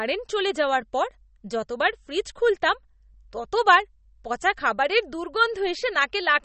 Current চলে যাওয়ার পর যতবার ফ্রিজ খুলতাম, ততবার পচা খাবারের দুর্গন্ধ এসে নাকে লাগত।